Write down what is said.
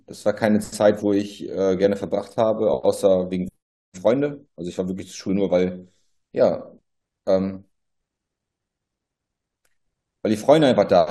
Das war keine Zeit, wo ich äh, gerne verbracht habe, außer wegen Freunde. Also ich war wirklich zur Schule nur, weil, ja, ähm, weil die Freunde einfach da